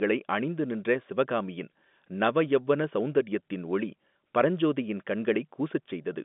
அணிந்து நின்ற சிவகாமியின், நவ யௌவன சௌந்தர்யத்தின் ஒளி, பரஞ்சோதியின் கண்களைக் கூசச் செய்தது.